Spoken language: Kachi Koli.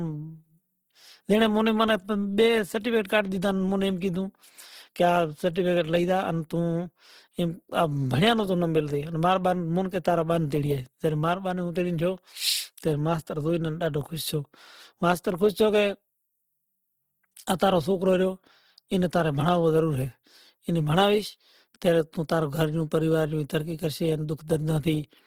جے مونے منم بہ سرٹیفیکیٹ کاڈھ دھیتا مونے ایم کیدھوں کہ آ سرٹیفیکیٹ لئی جا ان توں ایم بھنگاڑیا ھتو تو مل رہی ہے اور بار بار مون کہ تا کہ تارا بھا نہ تیڑیے تے بار بار اوترینیجو تے ماستر جوین اتنا خوش دیشو ماستر خوش ھووے- آتارو سوکرا رہیو انا تارے بھنڑاوا ضرور ھووے انے بھنڑایش توں تارے گھر نو پریوار ترقی کشے اور دکھ درد نتھی۔